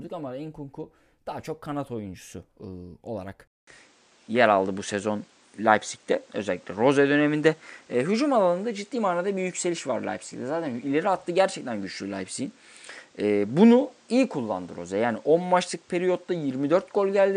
ama Enkunku daha çok kanat oyuncusu e, olarak yer aldı bu sezon Leipzig'te özellikle Rose döneminde. E, hücum alanında ciddi manada bir yükseliş var Leipzig'te. Zaten ileri attı gerçekten güçlü Leipzig'in E, bunu iyi kullandı Rose. Yani 10 maçlık periyotta 24 gol geldi